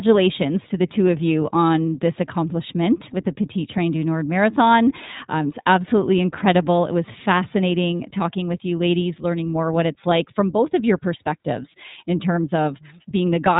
congratulations to the two of you on this accomplishment with the Petit Train du Nord Marathon. Um, it's absolutely incredible. It was fascinating talking with you ladies, learning more what it's like from both of your perspectives in terms of mm-hmm. being the guide